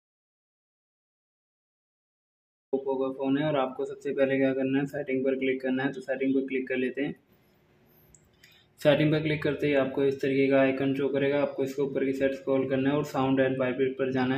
Oppo का phone है और आपको सबसे पहले क्या करना है सेटिंग पर क्लिक करना है तो सेटिंग पर क्लिक कर लेते हैं सेटिंग पर क्लिक करते ही आपको इस तरीके का आइकन शो करेगा आपको इसके ऊपर की सेट स्क्रॉल करना है और साउंड एंड वाइब्रेट पर जाना